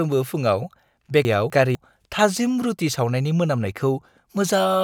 फुंआव बेकारियाव थाजिम रुथि सावनायनि मोनामनायखौ मोजां